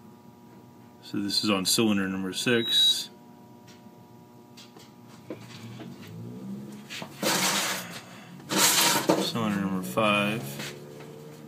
So this is on cylinder number six. Cylinder number five.